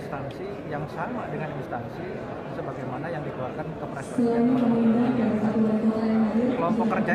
instansi yang sama dengan instansi sebagaimana yang dikeluarkan presiden kelompok kerja